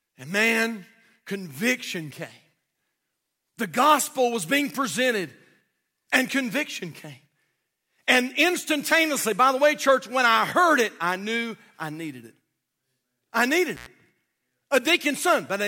And man, conviction came. The gospel was being presented, and conviction came. And instantaneously, by the way, church, when I heard it, I knew I needed it. I needed A deacon's son, but I